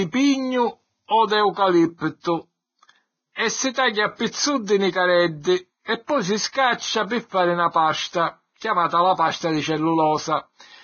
pignu o d'eucaliptu e si tagghia a pizzuddi nicareddi e poi si scaccia pi fari na pasta, chiamata la pasta di cellulosa.